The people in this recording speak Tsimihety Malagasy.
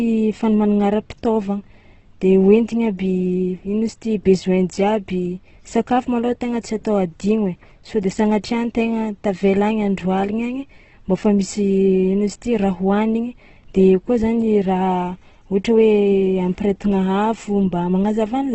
fanomanagna ara-pitaovagna de hoentigna aby ino mo izy ty besoin jiaby, sakafo malôha tegna tsy atao adigno ai sao de sagnatria an-tegna tavela agny andro aligny agny mbô fa misy ino izy ity raha hohanigny de eo koa zany raha ohatra hoe ampirehetigna afo mba magnazava ny